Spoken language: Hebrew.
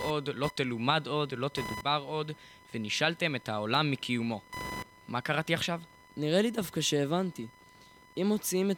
עוד, לא תלומד עוד, לא תדובר עוד, ונשאלתם את העולם מקיומו. מה קראתי עכשיו? נראה לי דווקא שהבנתי. אם מוציאים את